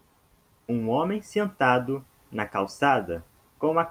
Um homem sentado na calçada com a